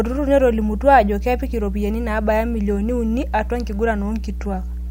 turrur netelimutuo aajo kepik iropiyiani naabaya millioni uni atua enkiguran oo nkituak.